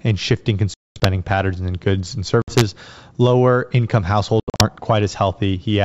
and shifting consumer spending patterns in goods and services. Lower income households aren't quite as healthy. He